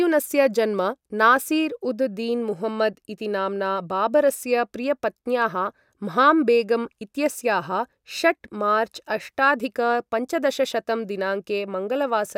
हुमायूनस्य जन्म नासिर् उद् दीन् मुहम्मद् इति नाम्ना बाबरस्य प्रियपत्न्याः म्हाम् बेगम् इत्यस्याः, षट् मार्च् अष्टाधिक पञ्चदशशतं दिनाङ्के मङ्गलवासरे